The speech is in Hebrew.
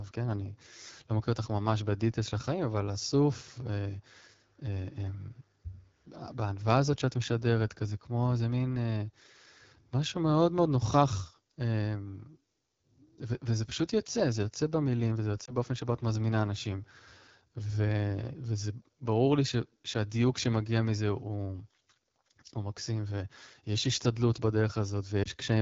כן? אני לא מכיר אותך ממש בדיטס של החיים, אבל אסוף, אה, בענווה הזאת שאת משדרת, כזה כמו איזה מין משהו מאוד מאוד נוכח. ו- וזה פשוט יוצא, זה יוצא במילים, וזה יוצא באופן שבו את מזמינה אנשים. ו- וזה ברור לי ש- שהדיוק שמגיע מזה הוא, הוא מקסים, ויש השתדלות בדרך הזאת, ויש קשיים